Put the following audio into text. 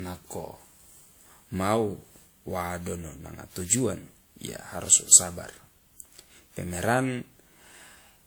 nako mau wa adono nanga tujuan ya harus wo sabar, pemeran